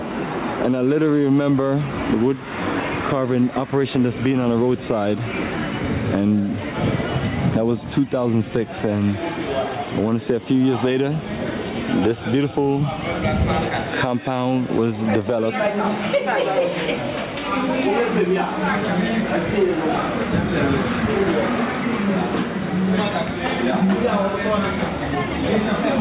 And I literally remember the wood carving operation that's been on the roadside and that was 2006 and I want to say a few years later this beautiful compound was developed